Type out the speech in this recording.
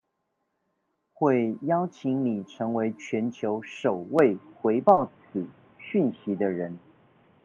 會邀請你成為全球首位回報此訊息的人